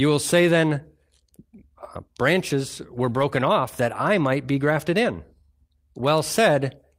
will say then, uh, branches were broken off that I might be grafted in. Well said,